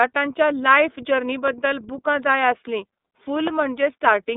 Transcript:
तांच्या life journey बद्दल बुकां जाय आसलीं फूल म्हणजे स्टार्टिंगच्यान.